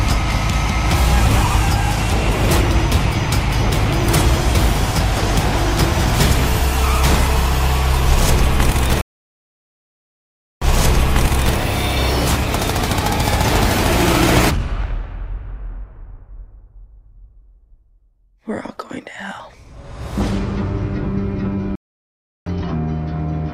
We're all going to hell.